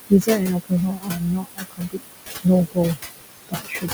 desserts and alcohol are not a complete no go but should be